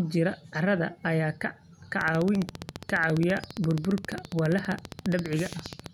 jira carrada ayaa ka caawiya burburka walxaha dabiiciga ah.